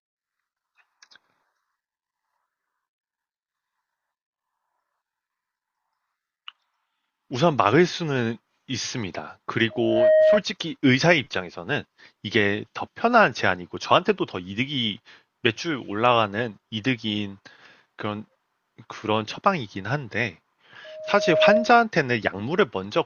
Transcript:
우선 막을 수는 있습니다. 그리고 솔직히 의사의 입장에서는 이게 더 편한 제안이고 저한테도 더 이득이 매출 올라가는 이득인 그런 그런 처방이긴 한데 사실 환자한테는 약물을 먼저